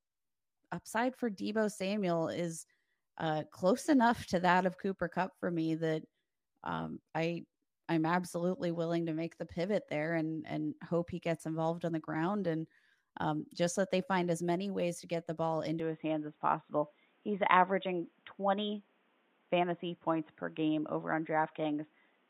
upside for Deebo Samuel is close enough to that of Cooper Kupp for me that um, I I'm absolutely willing to make the pivot there and and hope he gets involved on the ground and um, just that they find as many ways to get the ball into his hands as possible. He's averaging 20 fantasy points per game over on DraftKings.